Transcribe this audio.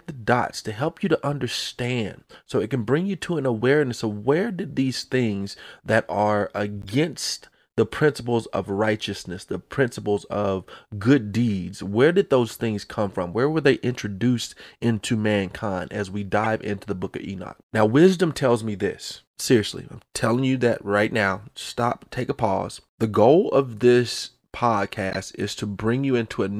the dots to help you to understand so it can bring you to an awareness of where did these things that are against the principles of righteousness, the principles of good deeds. Where did those things come from? Where were they introduced into mankind as we dive into the book of Enoch? Now, wisdom tells me this. Seriously, I'm telling you that right now. Stop, take a pause. The goal of this podcast is to bring you into a